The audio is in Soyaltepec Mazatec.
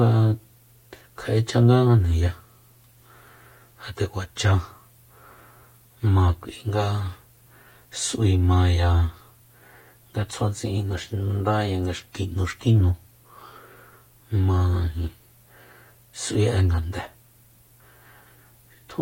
nga kja'echa ngangajniya ja nde kuacha ma k'ui nga s'ui maya nga tsjua tsi'in naxinandaya nga xkinu xkinu ma s'ui'e ngande